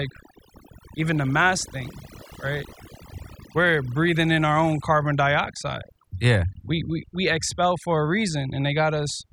even the mask thing, right? We're breathing in our own carbon dioxide. Yeah. We we we expel for a reason, and they got us,